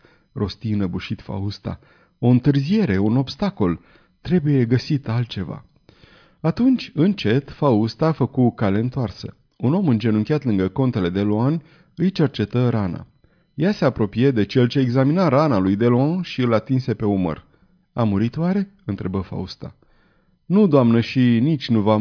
rosti înăbușit Fausta. O întârziere, un obstacol. Trebuie găsit altceva." Atunci, încet, Fausta făcu cale întoarsă. Un om îngenunchiat lângă contele de Luan îi cercetă rana. Ea se apropie de cel ce examina rana lui de Luan și îl atinse pe umăr. A murit oare? întrebă Fausta. Nu, doamnă, și nici nu va